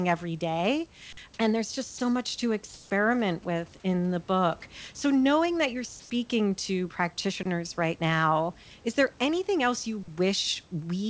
every day. And there's just so much to experiment with in the book. So, knowing that you're speaking to practitioners right now, is there anything else you wish we